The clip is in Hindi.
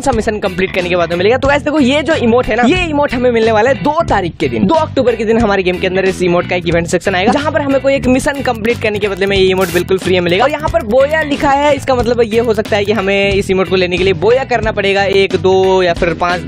सा मिशन कंप्लीट करने के बाद मिलेगा तो वैसे देखो ये जो इमोट है ना ये इमोट हमें मिलने वाला है दो तारीख के दिन दो अक्टूबर के दिन हमारे गेम के अंदर इस इमोट का एक इवेंट सेक्शन आएगा जहाँ पर हमें कोई एक मिशन कम्प्लीट करने के बदले में ये इमोट बिल्कुल फ्री में मिलेगा और यहाँ पर बोया लिखा है इसका मतलब ये हो सकता है की हमें इस इमोट को लेने के लिए बोया करना पड़ेगा एक दो या फिर पांच